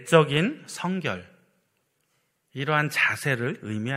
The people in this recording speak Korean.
내적인 성결, 이러한 자세를 의미하는